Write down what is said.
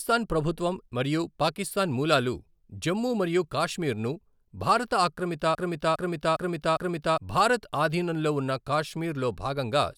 ప్రభుత్వం మరియు పాకిస్తాన్ మూలాలు జమ్మూ మరియు కాశ్మీర్ను భారత ఆక్రమిత భారత్ ఆధీనంలో ఉన్న కాశ్మీర్ లో భాగంగా